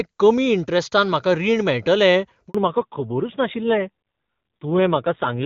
कमी इंट्रॅस्टान म्हाका रीण मेळटलें म्हूण म्हाका खबरूच नाशिल्लें. , तुवें म्हाका सांगलें